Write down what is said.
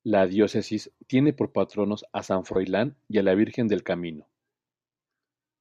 La diócesis tiene por patronos a San Froilán y a la Virgen del Camino.